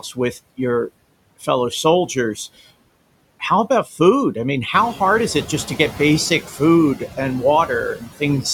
with your fellow soldiers. How about food? I mean, how hard is it just to get basic food and water and things